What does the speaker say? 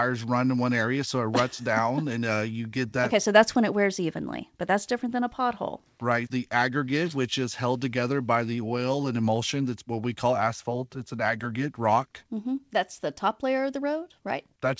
tires run in one area, so it ruts down, and uh, you get that. Okay, so that's when it wears evenly, but that's different than a pothole. Right, the aggregate, which is held together by the oil and emulsion, that's what we call asphalt. It's an aggregate rock. Mm-hmm. That's the top layer of the road, right? That's